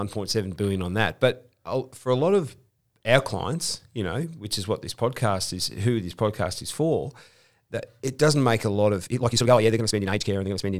point seven billion on that. But uh, for a lot of our clients, you know, which is what this podcast is, who this podcast is for, that it doesn't make a lot of it, like you sort of go, oh yeah, they're going to spend in aged care and they're going to spend in